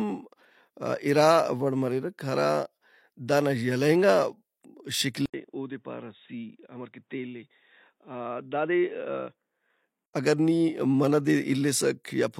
اِراوڑ مریرہ۔ ہرا دانا یلہ انگا شکل اے اودے پارہ سِی ہمرکہ تیل اے۔ آ- دادے ا-ا- اگر نی منہ دے اِلّسک یا